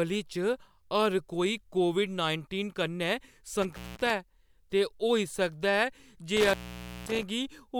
ग'ली च हर कोई कोविड-नाईटींन कन्नै ऐ ते होई सकदा ऐ जे गी